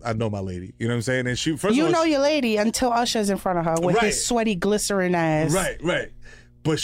I know my lady. You know what I'm saying? And she first You all, know she, your lady until Usher's in front of her with right. his sweaty glycerin ass. Right, right. But